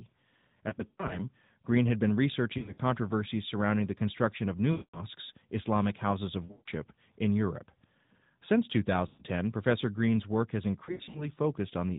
At the time, Green had been researching the controversies surrounding the construction of new mosques, Islamic houses of worship, in Europe. Since 2010, Professor Green's work has increasingly focused on the